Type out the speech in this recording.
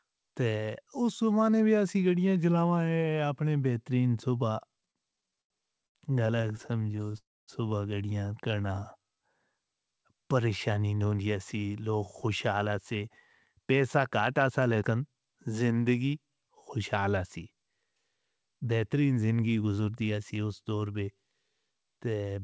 تو اُس سوما نے بیاسی گڑیاں جَلوا ہے، اپنے بہترین سوبا ڈالا۔ سمجھو صبح گڑیاں کرنا پریشانی ڈھونڈیا سی، لوہ خوشحال سے پیسے کاٹا سی۔ لیکن زندگی خوشحال سی، بہترین زِندگی گُزری تھی۔ ایسے اُس دور پے